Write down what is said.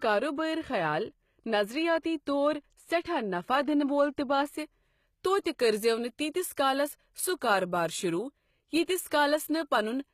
کارٕبٲرۍ خَیال نظرِیٲتی طور سٮ۪ٹھاہ نفع دِنہٕ وول تہِ باسہِ، توتہِ کٔرۍزیٚو نہٕ تیٖتِس کالس سُہ کاربار شُروٗع ییٖتِس کالس تہٕ پَنُن